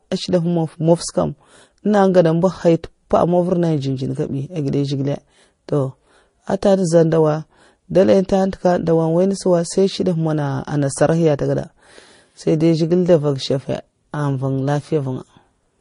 lafiya nvu ngaya sa aga gèd'a baki'ngaya sa kam èg gèd zhigilè nkè ndèlè na èh sum zhigilè ba kib nga nkèts skwi kumba zhigilè n'woy ka èh gèd ka ama man nka n'woya sa ko baki nagay ndo ndèv ngèsl saba èn dèy n dèb a èh gèd nasa ah skwi man nga ntè mboriri sa